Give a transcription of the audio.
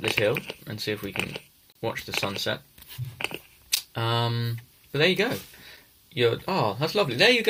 this hill and see if we can watch the sunset. Um, but there you go. You're, oh, that's lovely. There you